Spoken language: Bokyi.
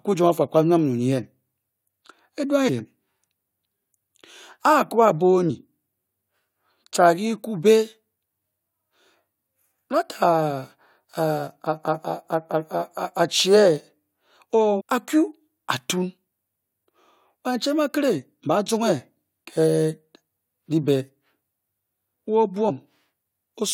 echijwo ba-ka ba-ri ne nyi eduu anyi ede-them a a-kuba ebe onyi ca ke kyi ku bi dachi a a a a a a-chee or a-kyu a-tun banyincheng bakiri ba-zonge ke dyibe wo bwom osowo